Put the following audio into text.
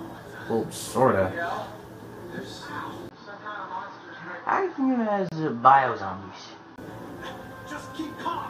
well, sorta. I think them as uh, bio zombies. Just keep calm.